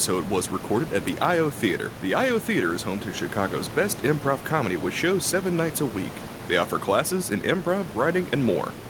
episode was recorded at the IO Theater. The IO Theater is home to Chicago's best improv comedy with shows seven nights a week. They offer classes in improv, writing, and more.